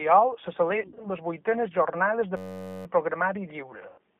juliol se celebren les vuitenes Jornades de Programari Lliure.